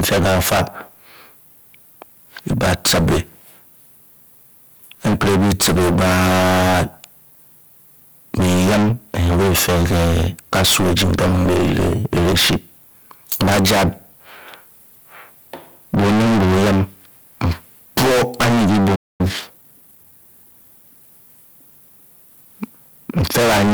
nfe kafa bi ba chibe, ke bi-hibe gba’at nyip nba fe ke kasu eji nke nnu mu be ba-ryi erasui nba jat ning bo yim n’bwo anyi kibong nfe kanga